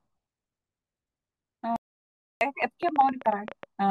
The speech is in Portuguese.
Ah, é- é porque mora em praia. Ah,